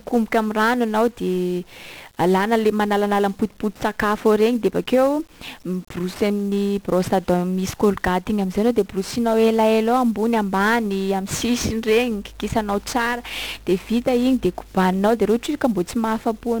mikomokomoky am'rano anao de alana le- manalanala ny potipoti-tsakafo ao regny. De bakeo, miborosy amin’ny brosse à dent misy kolgaty igny am’zay anao de borosianao elaela eo ambony ambany, am'sisiny regny kikisanao tsara. De vita iny de kobaninao, de raha ohatry izy ka mbô tsy mahafa-po